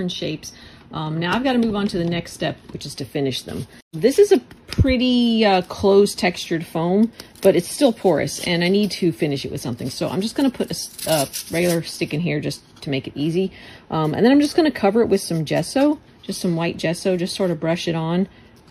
shapes. Um, now I've got to move on to the next step, which is to finish them. This is a pretty uh, close textured foam, but it's still porous and I need to finish it with something. So I'm just going to put a, uh, regular stick in here just to make it easy. Um, and then I'm just going to cover it with some gesso, just some white gesso, just sort of brush it on.